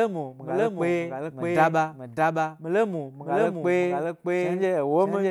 mi lo mu mi ga lo kpeye mi da ɓa, mi lo mu mi ga lo kpe shnadye